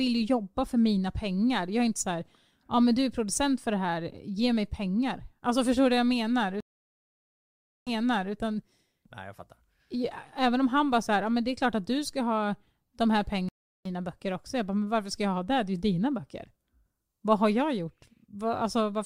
vill ju jobba för mina pengar. Jag är inte så här, ja men du är producent för det här, ge mig pengar. Alltså förstår du vad jag menar? Utan, Nej, jag fattar. Ja, även om han bara så här, ja men det är klart att du ska ha de här pengarna mina böcker också. Jag bara, men varför ska jag ha det? Det är ju dina böcker. Vad har jag gjort? Va, alltså, varför